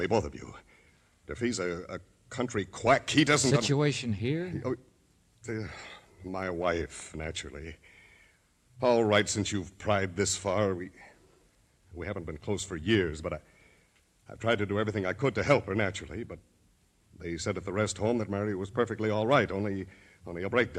me, both of you. Durfee's a, a country quack. He doesn't. Situation un- here? Oh, the, my wife, naturally. All right, since you've pried this far, we, we haven't been close for years, but I, I've tried to do everything I could to help her, naturally, but they said at the rest home that Mary was perfectly all right, only only a breakdown.